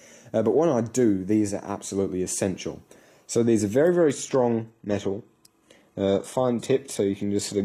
Uh, but when I do, these are absolutely essential. So these are very, very strong metal uh, fine tipped so you can just sort